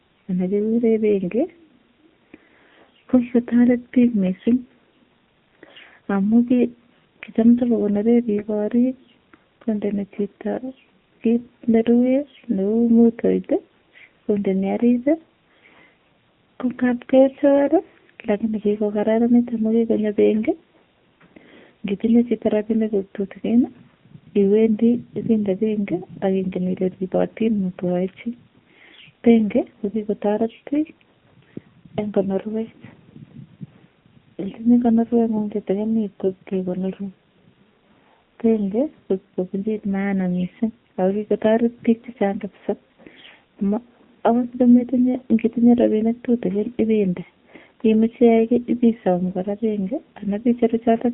anan kekuru benki, kokikotaret bik mising, amu ki kicham kikonore bik korik. kondene chita kit ne ruio ne u motoit koindene orit ko ngap nge chor, lakini kigokaranitut ma kikonyone benki. Kitinye chita rapinik tutikin. iwendi ipi inde benki aki ingen ile iripatin ma tuai chii. Benki, ko kikotarite bik enkonorwet. Itinye konorwet. nyuny kitikin iip ko kepkonoru.